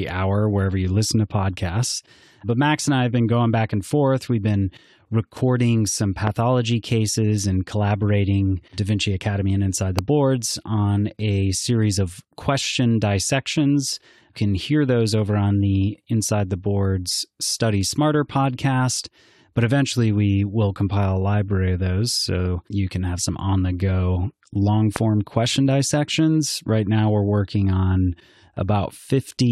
Hour wherever you listen to podcasts. But Max and I have been going back and forth. We've been recording some pathology cases and collaborating Da Vinci Academy and Inside the Boards on a series of question dissections. You can hear those over on the Inside the Boards Study Smarter podcast. But eventually, we will compile a library of those so you can have some on the go long form question dissections. Right now, we're working on about 50